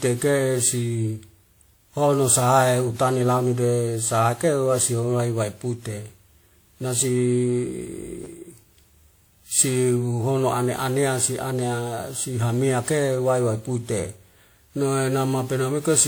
ke si hono sahae utani laun ni de sahak ke uwae siwanglae wae pute nasi si hono ane anea sia anea si hameak e wae wae pute noe nama pena mekos